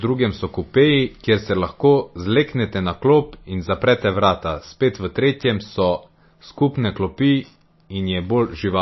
drugem so kupeji, kjer se lahko zleknete na klop in zaprete vrata, spet v tretjem so skupne klopi in je bolj